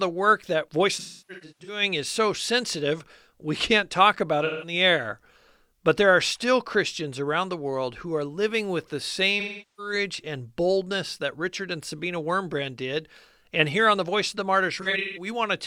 the work that Voice of the Martyrs is doing is so sensitive, we can't talk about the air. But there are still Christians around the world who are living with the same courage and boldness that Richard and Sabina Wurmbrand did. And here on the Voice of the Martyrs radio, we want to